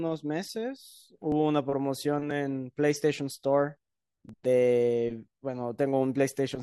unos meses hubo una promoción en PlayStation Store de, bueno, tengo un PlayStation